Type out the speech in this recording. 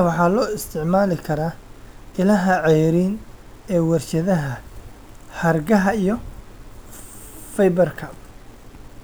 waxa loo isticmaali karaa ilaha ceeriin ee warshadaha hargaha iyo fiber-ka.